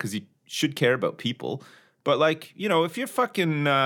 you should care about people. But like you know, if your fucking uh,